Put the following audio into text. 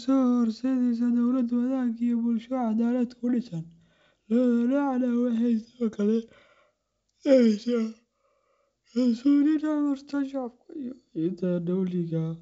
horseedda dawlad wanaag iyo bulsho cadaalad ku dhisan. Loda noocan ah waxay sidoo kale dhalisaa kalsooni dhexmarta shacabka iyo hay’adaha dowliga ah